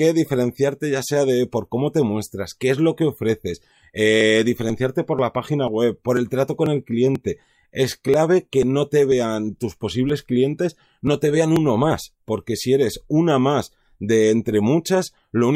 que diferenciarte ya sea de por cómo te muestras, qué es lo que ofreces, eh, diferenciarte por la página web, por el trato con el cliente. Es clave que no te vean tus posibles clientes, no te vean uno más, porque si eres una más de entre muchas, lo